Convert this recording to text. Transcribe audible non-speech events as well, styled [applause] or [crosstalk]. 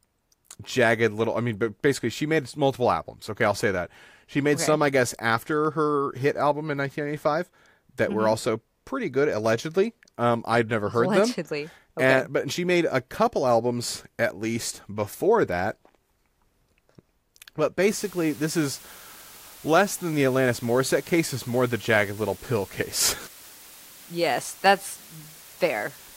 jagged little. I mean, but basically, she made multiple albums. Okay, I'll say that. She made okay. some, I guess, after her hit album in 1985 that mm-hmm. were also pretty good, allegedly. Um, I'd never heard allegedly. them. Okay. And, but she made a couple albums at least before that. But basically, this is less than the Alanis Morissette case. Is more the Jagged Little Pill case. [laughs] Yes, that's fair.